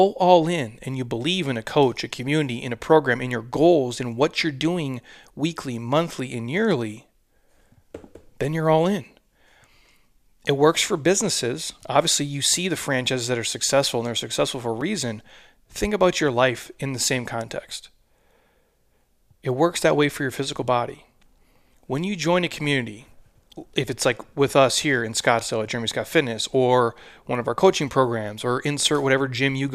all in and you believe in a coach, a community, in a program, in your goals, in what you're doing weekly, monthly, and yearly, then you're all in it works for businesses. Obviously, you see the franchises that are successful and they're successful for a reason. Think about your life in the same context. It works that way for your physical body. When you join a community, if it's like with us here in Scottsdale at Jeremy Scott Fitness or one of our coaching programs or insert whatever gym you